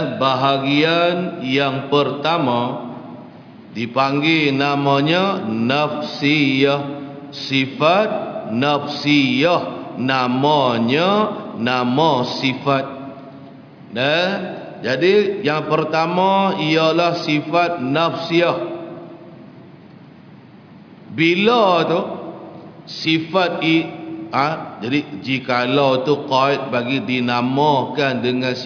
bahagian yang pertama dipanggil namanya nafsiyah sifat nafsiyah namanya nama sifat dan jadi yang pertama ialah sifat nafsiyah bila tu sifat itu ha? jadi jikalau tu qaid bagi dinamakan dengan